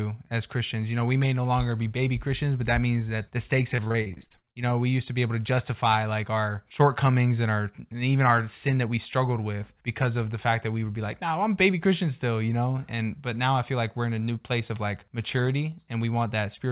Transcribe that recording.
as Christians. You know, we may no longer be baby Christians, but that means that the stakes have raised. You know, we used to be able to justify like our shortcomings and our and even our sin that we struggled with because of the fact that we would be like, "No, nah, I'm baby Christian still," you know. And but now I feel like we're in a new place of like maturity, and we want that